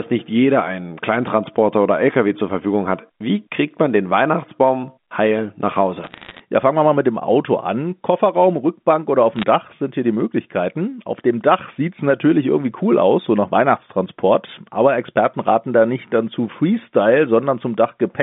nicht jeder einen Kleintransporter oder LKW zur Verfügung hat. Wie kriegt man den Weihnachtsbaum heil nach Hause? Ja, fangen wir mal mit dem Auto an. Kofferraum, Rückbank oder auf dem Dach sind hier die Möglichkeiten. Auf dem Dach sieht's natürlich irgendwie cool aus, so nach Weihnachtstransport. Aber Experten raten da nicht dann zu Freestyle, sondern zum